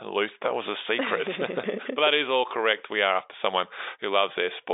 Luce, that was a secret. but that is all correct. We are after someone who loves their sport